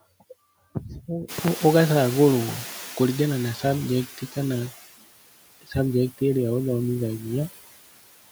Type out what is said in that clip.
ũgacagũrwo kũringana na subject ĩrĩa ũthomĩthagia